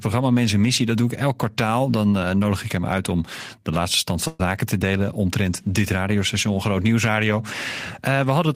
programma Mensen Missie, dat doe ik elk kwartaal. Dan eh, nodig ik hem uit om de laatste stand van zaken te delen omtrent dit radiostation Groot Nieuwsradio. Uh, we hadden het